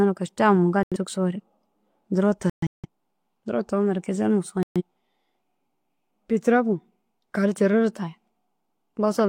nokoo camum gali tigisoore duro toyĩ duro tomare kizenim soyi. Bîtirabu karu ciriru tayi bosol